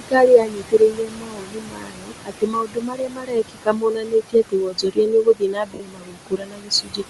Thirikari yanyitĩrĩire mawoni mayo atĩ maũndũ marĩa marekĩka monanitie atĩ wonjoria nĩ ũgũthiĩ na mbere na gũkũra na gĩcunjĩ